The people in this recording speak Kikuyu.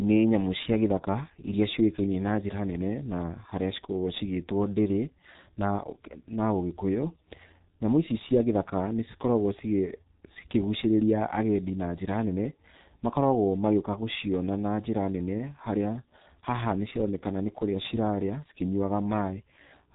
nĩ nyamũ cia gĩthaka ,iria ciũĩkaine na njĩra nene ,na harĩa cikoragwo cigĩtwo ndĩrĩ na ũgĩkũyũ. Nyamũ ici cia gĩthaka nĩ cikoragwo ikĩgucĩrĩria agendi na njĩra nene, makoragwo magĩũka gũciona na njĩra nene, harĩa haha nĩ cironekana nĩ kũrĩa cirarĩa ,cikĩnyuaga maĩ,